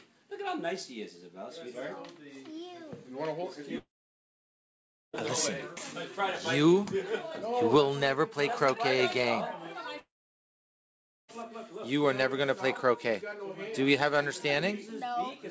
Look at how nice he is, Isabel, sweetheart. You want to hold? If you Listen, you, you will never play croquet again. you are never going to play croquet. Do you have understanding? No.